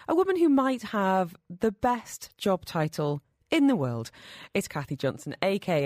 a woman who might have the best job title in the world. It's Kathy Johnson, aka